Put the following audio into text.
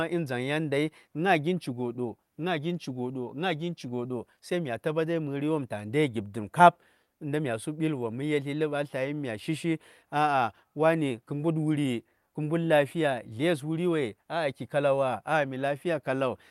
in dzaŋ ya ndai, ŋa: gin ci gwos ɗo-ŋa gin ci gwos ɗo, sai mya tabbatari məri wom ta ndai gəb-dən kap nda mya su ɓə:l wopm mə yetli ləb ya tlyai in mya shishi, a’a wa:ni kə mbud wuri? Ke mbud lafiya? Zles wuri wey? ah, ki kalauwa, ah mi kalau.